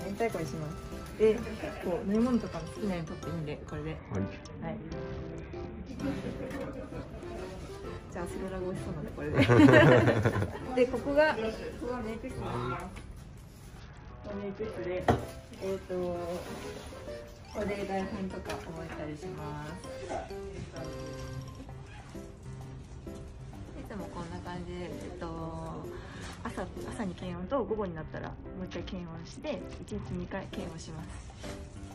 あ明太子にしますでこう飲み物とかも好きなように取っていいんでこれではい、はい、じゃあスルラが美味しそうなんでこれで でここがここがメイク室になりますメイク室でえっ、ー、とここで台本とか覚えたりしますつもこんな感じで、えっと、朝朝に検温と午後になったらもう一回検温して1日2回検温します